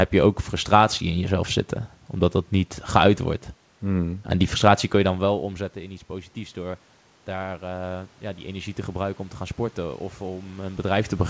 heb je ook frustratie in jezelf zitten. Omdat dat niet geuit wordt. Mm. En die frustratie kun je dan wel omzetten in iets positiefs door daar eh, ja, die energie te gebruiken om te gaan sporten of om een bedrijf te